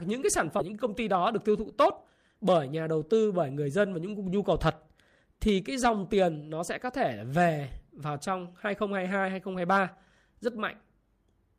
những cái sản phẩm những công ty đó được tiêu thụ tốt bởi nhà đầu tư, bởi người dân và những nhu cầu thật thì cái dòng tiền nó sẽ có thể về vào trong 2022, 2023 rất mạnh.